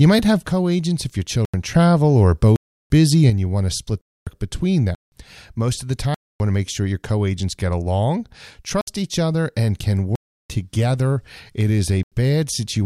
You might have co agents if your children travel or both busy and you want to split work between them. Most of the time, want to make sure your co agents get along, trust each other, and can work together. It is a bad